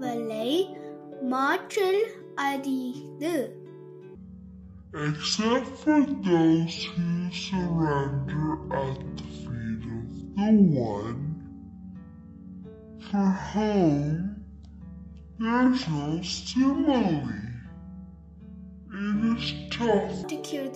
மாற்றல் அரிது Except for those who surrender at the feet of the one for whom there is no simile, it is tough to cure